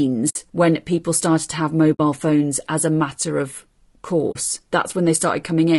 teens when people started to have mobile phones as a matter of course. That's when they started coming